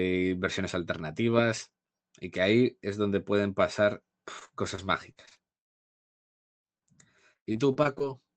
eh, versiones alternativas, y que ahí es donde pueden pasar cosas mágicas. Y tú, Paco,